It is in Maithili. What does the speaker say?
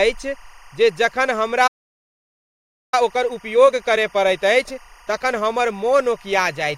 अछि जे जखन हमरा ओकर उपयोग करय पड़ैत अछि तखन हमर मन ओकिया जायत